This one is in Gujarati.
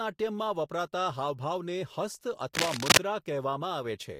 ભરતનાટ્યમમાં વપરાતા હાવભાવને હસ્ત અથવા મુદ્રા કહેવામાં આવે છે.